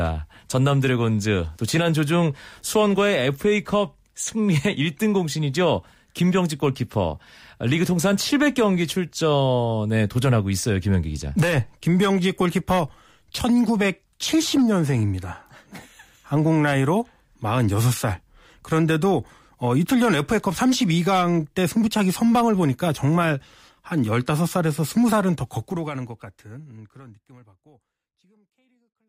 전남 드래곤즈 또 지난 주중 수원과의 FA컵 승리의 1등 공신이죠. 김병지 골키퍼. 리그 통산 700경기 출전에 도전하고 있어요. 김현기 기자. 네. 김병지 골키퍼 1970년생입니다. 한국 나이로 46살. 그런데도 어, 이틀 전 FA컵 32강 때 승부차기 선방을 보니까 정말 한 15살에서 20살은 더 거꾸로 가는 것 같은 음, 그런 느낌을 받고 지금 K리그